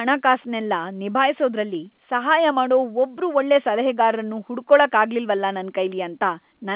ಹಣಕಾಸನ್ನೆಲ್ಲ ನಿಭಾಯ್ಸೋದ್ರಲ್ಲಿ ಸಹಾಯ ಮಾಡೋ ಒಬ್ರು ಒಳ್ಳೆ ಸಲಹೆಗಾರ್ರನ್ನೂ ಹುಡುಕ್ಕೊಳಕ್‌ ಆಗಿಲ್ವಲ ನನ್‌ ಕೈಲಿ ಅಂತ